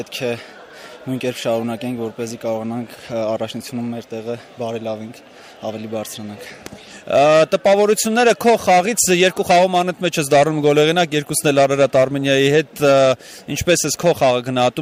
պետք է նույն կերպ շարունակենք, որպեսզի կարողանանք առաջնությունում մեր տեղը բարելավենք, ավելի բարձրանանք տպավորությունները քո խաղից երկու խաղում անդ մեջ ես դառնում գոլերենակ, երկուսն էլ Արարատ Արմենիայի հետ, ինչպես ես քո խաղը գնահատում,